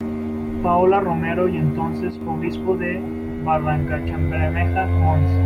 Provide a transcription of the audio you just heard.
Paolo Romeo y entonces Obispo de Barrancabermeja Mons.